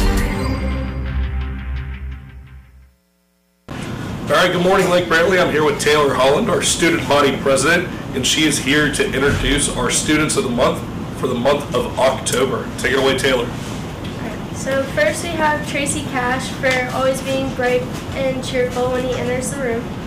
All right, good morning, Lake Brantley. I'm here with Taylor Holland, our student body president, and she is here to introduce our students of the month for the month of October. Take it away, Taylor. so first we have Tracy Cash for always being bright and cheerful when he enters the room.